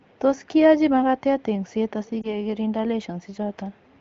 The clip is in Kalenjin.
Tot keyachi makatet engset asi kegirinda lessions ichoton